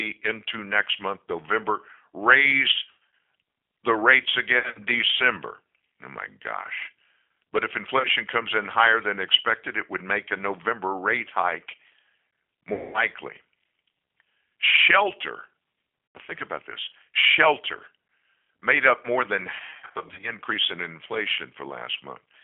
into next month, November, raise the rates again in December. Oh my gosh. But if inflation comes in higher than expected, it would make a November rate hike more likely. Shelter, think about this shelter made up more than half of the increase in inflation for last month.